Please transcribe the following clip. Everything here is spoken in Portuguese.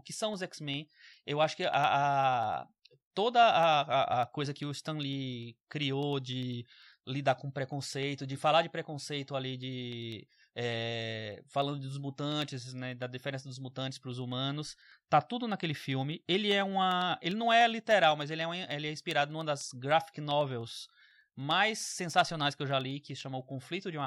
que são os X-Men. Eu acho que a, a toda a, a, coisa que o Stan Lee criou de lidar com preconceito, de falar de preconceito ali, de é, falando dos mutantes, né, da diferença dos mutantes para os humanos, tá tudo naquele filme. Ele é uma, ele não é literal, mas ele é, uma, ele é inspirado numa das graphic novels mais sensacionais que eu já li, que chama O Conflito de uma